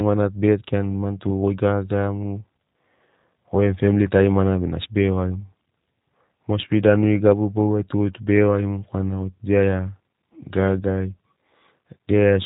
gana tu bege kirani mani tug oi garagaramu goi gemu femli tarimana bena asi bege vagimuni mosbi danuri gabu boruri ai tu goi bege vagimuni korana goi tu dia gia gargarari dia gia gesi